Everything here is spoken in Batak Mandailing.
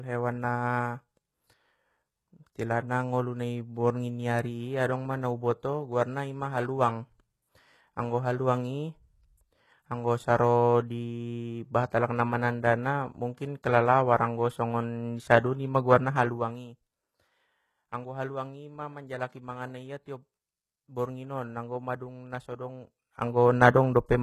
hewan na istilahna ngolu ni borngin ni ari i adong ma na u boto guarna ima haluang, anggo haluang i anggo saro di bahat alak na manandana mungkin kelelawar, mungkin anggo i sadun guarna haluang i, anggo haluang i ma manjalaki mangan ia tiap borngin on anggo madung naso adong- anggo adong dope